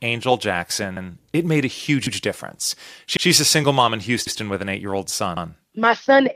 Angel Jackson, it made a huge difference. She's a single mom in Houston with an eight year old son. My son